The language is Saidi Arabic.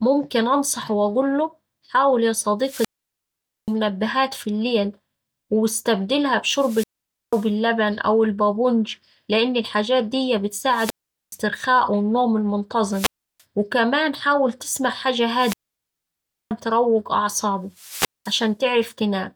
ممكن أنصحه وأقوله: حاول يا صديقي منبهات في الليل واستبدلها بشرب باللبن أو البابونج لأن الحاجات دية بتساعد الاسترخاء والنوم المنتظم، وكمان حاول تسمع حاجة تروق أعصابك عشان تعرف تنام.